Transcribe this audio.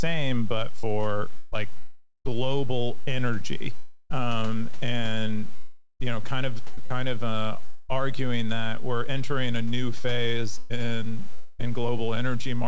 same, but for like global energy um, and you know kind of kind of uh, arguing that we're entering a new phase in in global energy